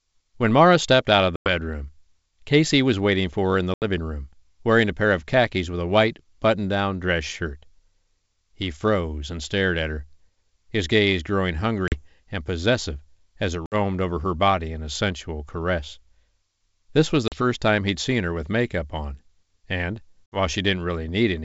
When Mara stepped out of the bedroom, Casey was waiting for her in the living room, wearing a pair of khakis with a white, button down dress shirt. He froze and stared at her, his gaze growing hungry and possessive as it roamed over her body in a sensual caress. This was the first time he'd seen her with makeup on, and, while she didn't really need any,